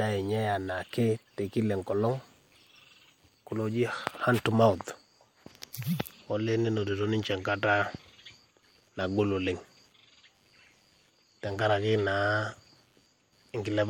enye enaake tekila enkolong olee nenonito ninche enkata nagol oleng tenkaraki enkilepata